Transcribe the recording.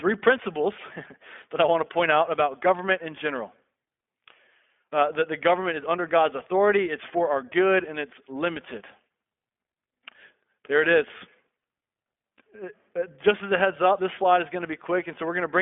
three principles that I want to point out about government in general. Uh, that the government is under God's authority, it's for our good, and it's limited. There it is. Uh, just as a heads up, this slide is going to be quick, and so we're going to bring